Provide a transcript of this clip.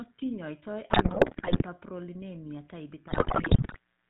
Tos kinyoitoono hyperprolinema taipit ab oeng'?